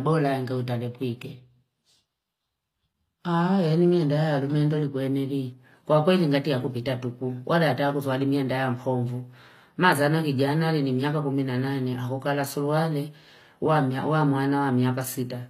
bora ngetane kwiike a yani mienda miendali kwenielei kwakweli zingatia akupi tatupu wala hat akuzali minda ya mhovu mazana kijana alini miaka kumi na nane ahoka na asuruali wa miya wa mwana wa mika sita